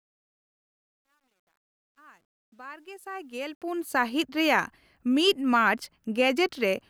ᱥᱟᱭᱼᱮ ᱧᱟᱢ ᱞᱮᱫᱟ ᱟᱨ ᱵᱟᱨᱜᱮᱥᱟᱭ ᱜᱮᱞᱯᱩᱱ ᱥᱟᱹᱦᱤᱛ ᱨᱮᱭᱟᱜ ᱑ ᱢᱟᱨᱪ ᱜᱮᱡᱮᱴ ᱨᱮ